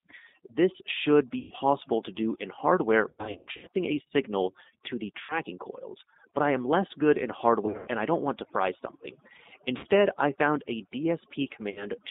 This should be possible to do in hardware by injecting a signal to the tracking coils, but I am less good in hardware and I don't want to fry something. Instead, I found a DSP command